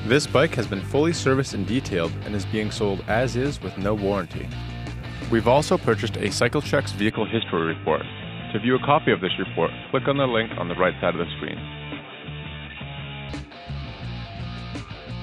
This bike has been fully serviced and detailed and is being sold as is with no warranty. We've also purchased a CycleCheck's vehicle history report. To view a copy of this report, click on the link on the right side of the screen.